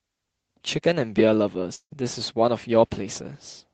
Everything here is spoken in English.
chicken and beer lovers this is one of your places